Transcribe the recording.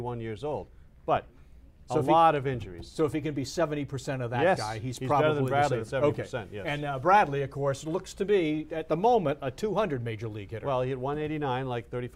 years old, but so a lot he, of injuries. So if he can be 70% of that yes, guy, he's, he's probably Bradley the 70%. Okay. Yes. And uh, Bradley, of course, looks to be at the moment a 200 major league hitter. Well, he had 189 like 35